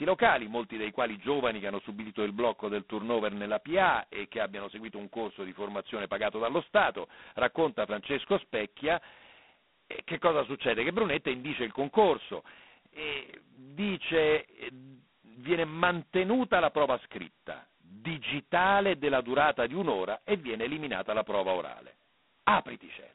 locali, molti dei quali giovani che hanno subito il blocco del turnover nella PA e che abbiano seguito un corso di formazione pagato dallo Stato, racconta Francesco Specchia. E che cosa succede? Che Brunetta indice il concorso e dice ehm, viene mantenuta la prova scritta, digitale della durata di un'ora e viene eliminata la prova orale. Apriti cielo.